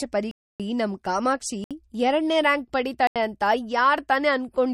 ಪರೀಕ್ಷೆಲಿ ನಮ್ ಕಾಮಾಕ್ಷಿ ಎರಡ್ನೇ ರ್ಯಾಂಕ್ ಪಡೀತಾಳೆ ಅಂತ ಯಾರ್‌ ತಾನೇ ಅನ್ಕೊಂಡಿದ್ರು?!